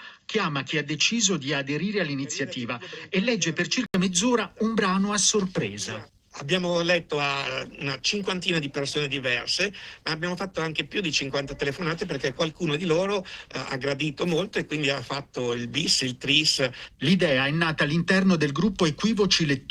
chiama chi ha deciso di aderire all'iniziativa e legge per circa mezz'ora un brano a sorpresa abbiamo letto a una cinquantina di persone diverse, ma abbiamo fatto anche più di 50 telefonate perché qualcuno di loro eh, ha gradito molto e quindi ha fatto il bis, il tris. L'idea è nata all'interno del gruppo Equivoci